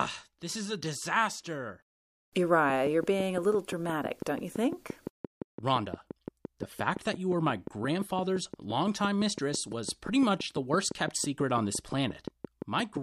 this is a disaster. Uriah, you're being a little dramatic, don't you think? Rhonda, the fact that you were my grandfather's longtime mistress was pretty much the worst kept secret on this planet. My